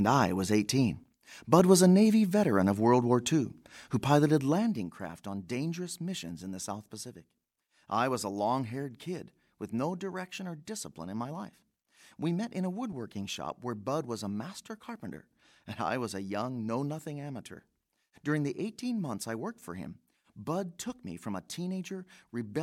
I was 18. Bud was a Navy veteran of World War II who piloted landing craft on dangerous missions in the South Pacific. I was a long haired kid with no direction or discipline in my life. We met in a woodworking shop where Bud was a master carpenter and I was a young, know nothing amateur. During the 18 months I worked for him, Bud took me from a teenager rebelling